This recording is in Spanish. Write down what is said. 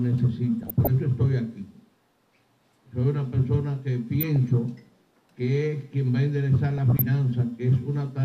necesita. Por eso estoy aquí. Soy una persona que pienso que es quien va a enderezar la finanza, que es una